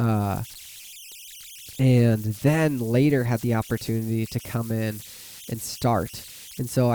Uh, and then later had the opportunity to come in and start. And so